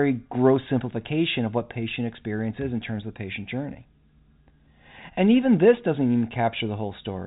gross simplification of what patient experience is in terms of the patient journey. And even this doesn't even capture the whole story.